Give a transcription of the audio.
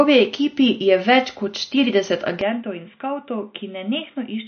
ekipi je več kot štirideset agentov in skavtov, ki nenehno